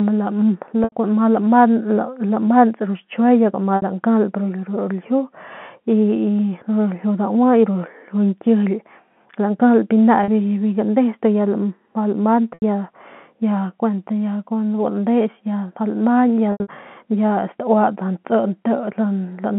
Nda kunma lamants ru xchjue ya ma lankalp ru ljiu y y ru ljiu daua y ru ljiu nkijily lankalp biu ne biu gandes tu ya ma lamant ya kuent ya bu ndes ya lamajañ ya stauat nda ntsi nti